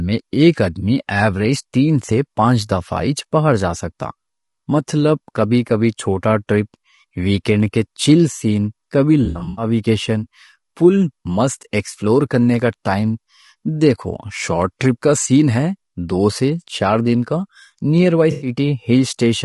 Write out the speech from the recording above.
میں ایک آدمی ایوریج تین سے پانچ دفعہ اِچ باہر جا سکتا۔ مطلب کبھی کبھی چھوٹا ٹرپ، ویکنڈ کے چل سین، کبھی لمبا ویکیشن، فل مست ایکسپلور کرنے کا ٹائم۔ دیکھو، شارٹ ٹرپ کا سین ہے دو سے چار دن کا، نیئربائے سِٹی، ہِل اسٹیشن